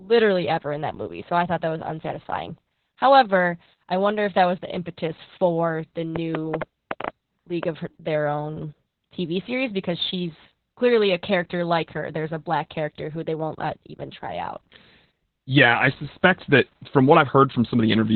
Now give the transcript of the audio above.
literally ever in that movie. So I thought that was unsatisfying. However, I wonder if that was the impetus for the new League of her, Their Own TV series because she's clearly a character like her. There's a black character who they won't let even try out. Yeah, I suspect that from what I've heard from some of the interviews